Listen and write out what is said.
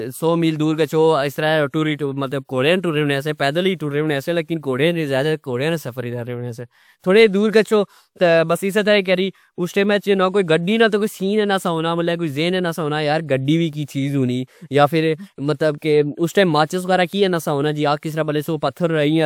سو میل دور گچھو اسرہ ٹری کوڑے نا ٹرنے ہونے سے پیدل و ٹرنے ہونے سیا. لیکن ذئدا تر کوڑیا نا سفر کرنے ہونے سیا تھوڑے جے دور گچھو بس اس ترہ ای کری اس ٹئم اچ نا کوئی گڈی نا سین ای نئی سا نا ہونا مطلب کہ کوئی ذہن ای نے سا نا ہونا کہ گڈی وی کوئی چیز ہونی یا فر مطلب اس ٹئم ماچس وغیرہ کیا نا سے ہونا جی .اگ کسرہ بلے سو بتھر ایا ایا